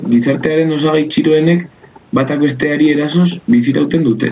gizartearen osagai txiroenek batak besteari erasoz bizirauten dute.